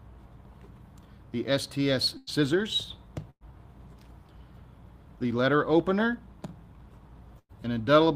the STS scissors, the letter opener, an indelible